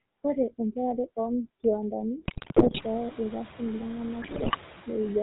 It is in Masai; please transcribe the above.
Ore enchetare oo mkiwandani neisho irkasin iltung'ana kumok le